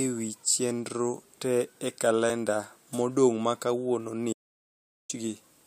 ewi chenro te e kalenda madong ma kawuono ni oruchgi